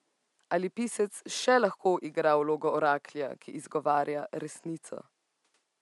Ali pisec še lahko igra vlogo oraklja, ki izgovarja resnico?